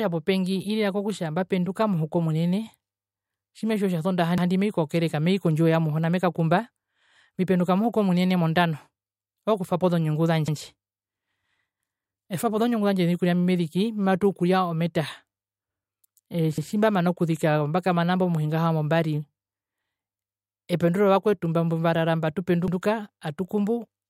okutja popengi irira kokutja mbapenduka tjimetjiwa kutja osondaha ndji mei kokereka mei kondjiwo yamuhona mekakumba mbipenduka muhukomenene mondano ookutwapo zonyungu zandje etwapo zonyungu zandje ndumeziki zovikuria mbi matuyekuria ometaha ee tjimbamana mbakamana mbo mohinga yohambombari ependura ovakwetu mba mbarara mba atupenduka atukumbu